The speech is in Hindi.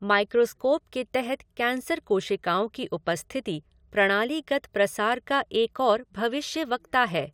माइक्रोस्कोप के तहत कैंसर कोशिकाओं की उपस्थिति प्रणालीगत प्रसार का एक और भविष्यवक्ता है।